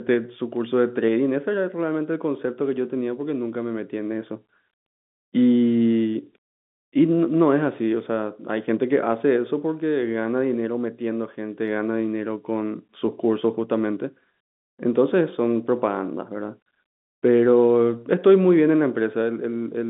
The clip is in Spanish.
su curso de trading. Ese era realmente el concepto que yo tenía porque nunca me metí en eso. Y, y no, no es así, o sea, hay gente que hace eso porque gana dinero metiendo gente, gana dinero con sus cursos justamente. Entonces son propagandas, ¿verdad? Pero estoy muy bien en la empresa. El, el- el